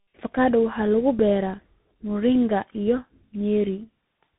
Avocado waxa lagu beeraa Murang'a iyo Nyeri.